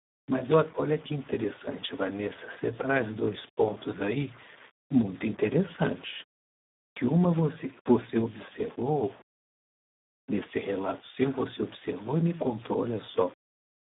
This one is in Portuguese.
Mas olha, olha que interessante, Vanessa. Você traz dois pontos aí muito interessantes. Que uma você, você observou, nesse relato seu, você observou e me contou, olha só.